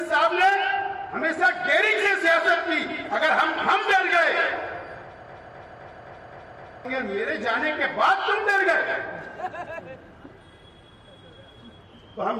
साहब ने हमेशा डेरिंग से सियासत की अगर हम हम डर गए बोलेंगे मेरे जाने के बाद तुम डर गए तो हम